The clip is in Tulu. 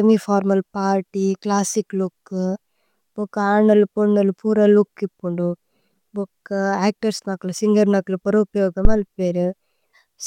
സേമി ഫോര്മല്। പര്ത്യ് ച്ലസ്സിച് ലൂക് ഭോക അന്നല്ലി പോന്നല്ലി। പുര ലൂക് തിപുന്ദു ഭോക അച്തോര്സ് നകല് സിന്ഗേര്। നകല് പരു ഉപ്യോഗമ് അല്പ് പേരു